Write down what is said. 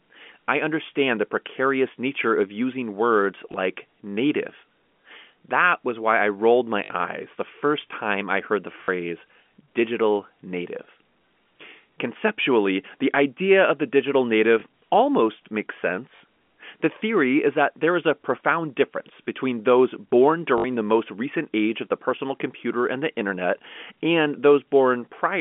I understand the precarious nature of using words like native. That was why I rolled my eyes the first time I heard the phrase digital native. Conceptually, the idea of the digital native almost makes sense. The theory is that there is a profound difference between those born during the most recent age of the personal computer and the internet and those born prior